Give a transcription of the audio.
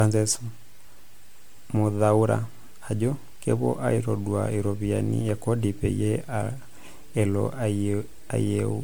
Francis Muthaura, ajoo kepuu aitadou iropiyiani e kodi peyie elo ayieutu